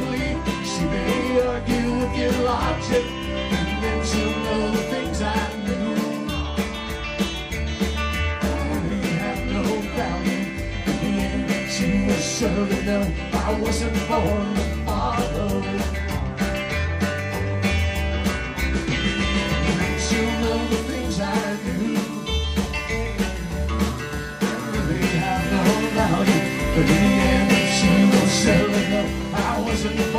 believe, she may argue with your logic, and then she'll know the things I knew. I have no value. In the end, she was sure to I wasn't born to follow. But in the end, she was selling up. I wasn't